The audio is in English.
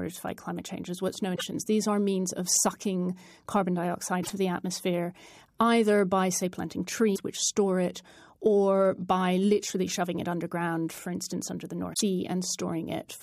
order to fight climate change is what's known emissions. These are means of sucking carbon dioxide of the atmosphere, either by, say, planting trees, which store it, or by literally shoving it underground, for instance, under the North Sea, and storing it